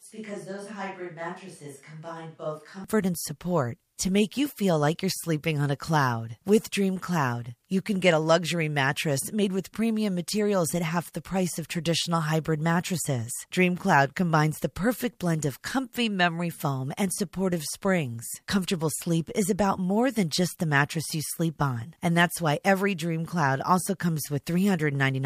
because those hybrid mattresses combine both comfort and support to make you feel like you're sleeping on a cloud. With Dream Cloud, you can get a luxury mattress made with premium materials at half the price of traditional hybrid mattresses. Dream Cloud combines the perfect blend of comfy memory foam and supportive springs. Comfortable sleep is about more than just the mattress you sleep on, and that's why every Dream Cloud also comes with $399